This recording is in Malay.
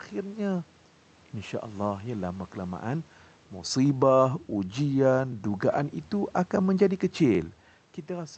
akhirnya Insyaallah allah ya lama kelamaan musibah, ujian, dugaan itu akan menjadi kecil. Kita